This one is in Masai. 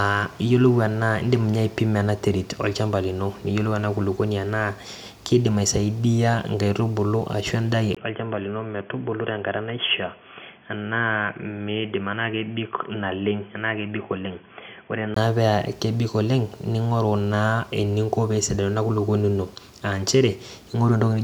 iyiolou enaa, idim ninye aipimo ena terit olchampa lino, niyiolou ena kulupuoni enaa kidim aisidai, inkaitubulu arashu edaa olchampa lino metubulu, tenkata naishaa enaa miidim enaa, kebik naleng, tenaa kebik oleng. Ore naa paa kebik oleng, ningoru eninko, pee esidano Ina kulupuoni ino, aa nchere, ingoru entoki naijo